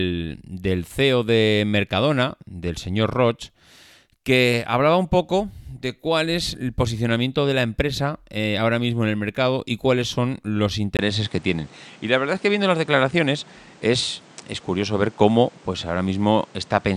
del CEO de Mercadona, del señor Roche, que hablaba un poco de cuál es el posicionamiento de la empresa eh, ahora mismo en el mercado y cuáles son los intereses que tienen. Y la verdad es que viendo las declaraciones es, es curioso ver cómo pues ahora mismo está